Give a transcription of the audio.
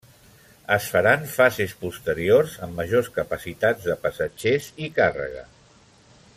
Es faran fases posteriors amb majors capacitats de passatgers i càrrega.